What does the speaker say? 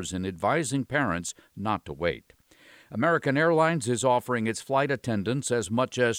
in advising parents not to wait. American Airlines is offering its flight attendants as much as